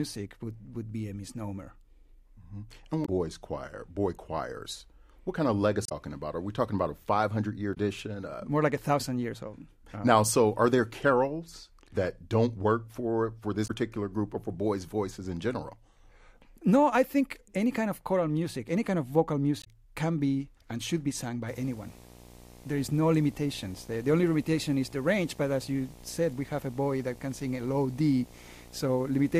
music would, would be a misnomer. Mm-hmm. And boys choir, boy choirs, what kind of legacy talking about? Are we talking about a 500 year tradition? Uh, More like a thousand years old. Uh, now, so are there carols that don't work for for this particular group or for boys' voices in general? No, I think any kind of choral music, any kind of vocal music, can be and should be sung by anyone there is no limitations. The, the, only limitation is the range, but as you said, we have a boy that can sing a low D, so